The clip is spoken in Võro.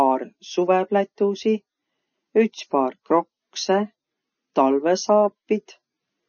paar suvõplätusi, üts paar kroksõ, talvõsaapit,